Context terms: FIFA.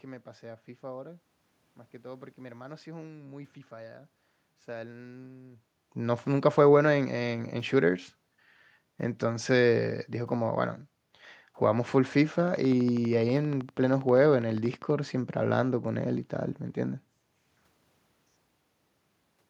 que me pasé a FIFA ahora, más que todo porque mi hermano sí es un muy FIFA ya. O sea, él no, fu- nunca fue bueno en, en, en shooters, entonces dijo como, bueno, jugamos full FIFA y ahí en pleno juego, en el Discord, siempre hablando con él y tal, ¿me entiendes?